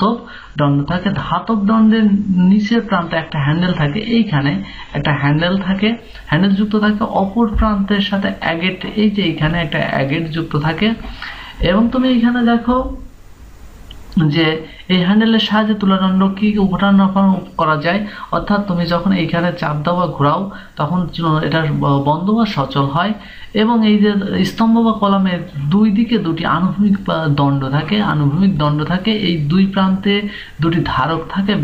দণ্ড থাকে ধাতব দণ্ডের নিচের প্রান্তে একটা হ্যান্ডেল থাকে এইখানে একটা হ্যান্ডেল থাকে হ্যান্ডেল যুক্ত থাকে অপর প্রান্তের সাথে অ্যাগেট এই যে এইখানে একটা অ্যাগেট যুক্ত থাকে এবং তুমি এইখানে দেখো যে এই হ্যান্ডেলের সাহায্যে তুলাদণ্ড কী উপটান করা যায় অর্থাৎ তুমি যখন এইখানে চাপ দাও বা ঘোরাও তখন এটা বন্ধ বা সচল হয় এবং এই যে স্তম্ভ বা কলামের দুই দিকে দুটি আনুভূমিক দণ্ড থাকে আনুভূমিক দণ্ড থাকে এই দুই প্রান্তে দুটি ধারক থাকে